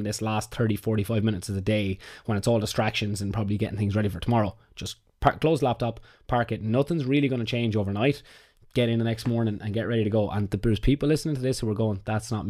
this last 30, 45 minutes of the day when it's all distractions and probably getting things ready for tomorrow. Just park, close laptop, park it. Nothing's really going to change overnight get in the next morning and get ready to go. And there's people listening to this who are going, that's not